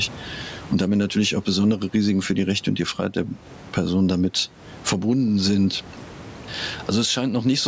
ich. Und damit natürlich auch besondere Risiken für die Rechte und die Freiheit der Person damit verbunden sind. Also es scheint noch nicht so